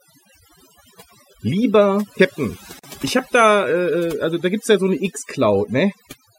Lieber Captain, ich habe da, äh, äh, also da gibt es ja so eine X-Cloud, ne?